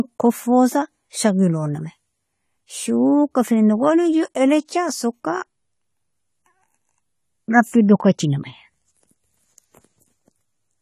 kofosa, shagiloname. Shukafinogoni juu elecha soka raffido okkachiname.